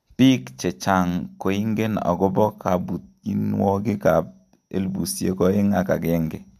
Biik chechang' koingen akobo kabukyinwokik ab elipusiek oeng ak agenge